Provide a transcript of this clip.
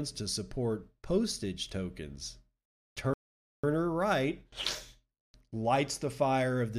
to support postage tokens. Turner Wright lights the fire of the